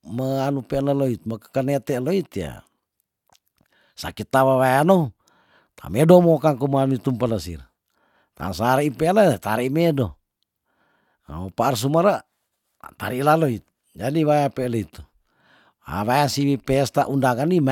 me anu peleloit mekekane tea loit ya sakita wewean nou tamedo mokang koman witung pelesir taan sa rei peale tari medo hao paar sumara antari laloit jadi waya peilitu ah waya siwi pesta undangan ni